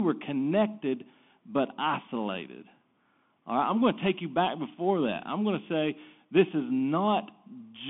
were connected but isolated. All right, I'm going to take you back before that. I'm going to say this is not